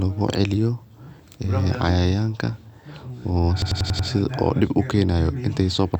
loo eega eliyo cayayaanka oo sida oo dhib u keenaayo intay soo